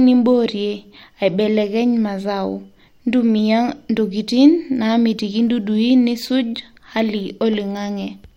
niboorie, aibelekeny masao, ntumia ntokitin naamitiki dudui nisuj hali oloingange